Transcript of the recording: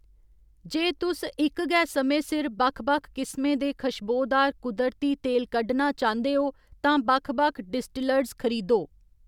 जे तुस इक गै समें सिर बक्ख बक्ख किसमें दे खशबोदार कुदरती तेल कड्ढना चांह्‌‌‌दे हो, तां बक्ख बक्ख डिस्टिलर्स खरीदो।